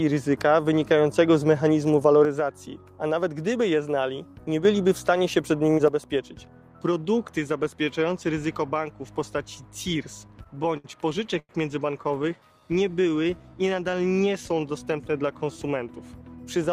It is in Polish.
ryzyka wynikającego z mechanizmu waloryzacji, a nawet gdyby je znali, nie byliby w stanie się przed nimi zabezpieczyć. Produkty zabezpieczające ryzyko banku w postaci CIRS bądź pożyczek międzybankowych nie były i nadal nie są dostępne dla konsumentów. Przy założeniu ciągłego